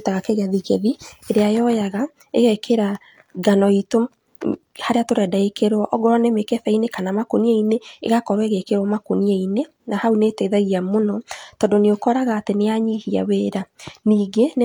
twĩtaga kĩgethgethi, ĩrĩa yoyaga, ĩgekĩra ngano itũ harĩa tũrenda ĩkĩrwo, okorwo nĩ mĩkebe-inĩ kana makonia-inĩ, ĩgakorwo ĩgĩkĩrwo makonia-inĩ, nahau nĩteithagia tondũ nĩũkoraga atĩ nĩyanyihia wĩra, ningĩ, nĩ